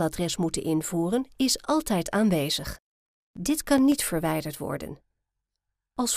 e-mailadres moeten invoeren is altijd aanwezig. Dit kan niet verwijderd worden. Als